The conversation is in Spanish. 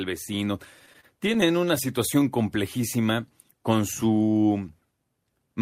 vecino. Tienen una situación complejísima con su